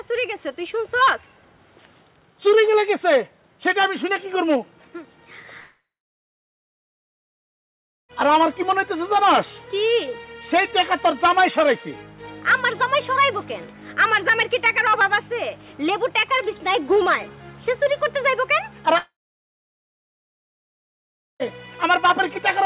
চুরি গেছে তুই শুনছস চুরি গেলে গেছে সেটা আমি শুনে কি করব আর আমার কি মনে হইতেছে জানাস কি সেই টাকা তোর জামাই সরাইছে আমার জামাই সরাইবো কেন আমার জামের কি টাকার অভাব আছে লেবু টাকার বিছনায় ঘুমায় সে চুরি করতে যাইবো কেন আর আমার বাপের কি টাকার